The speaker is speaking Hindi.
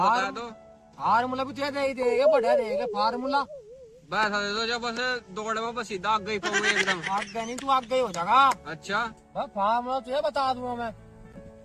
बता दो फार्मूला भी तुझे दे देगा बढ़िया देगा फार्मूला बस दे दो तो जब बस दौड़ में बस सीधा आग गई पाऊंगी एकदम आग गई नहीं तू आग गई हो जाएगा अच्छा बस फार्मूला तुझे तो बता दूंगा मैं